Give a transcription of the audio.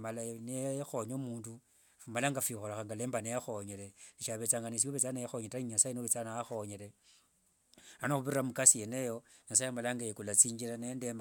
nikhonya mundu, phimalanga phiekhorekha ngamba nimborera savethanga esye taa avethanga nyasaye uva nakhonyere, ano khuvirira mukasi yene eyo nasaye amalanga yekula thingira nendemakho